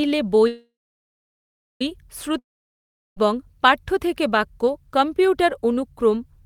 বই, শ্রুতি এবং পাঠ্য থেকে বাক্য কম্পিউটার অনুক্রম,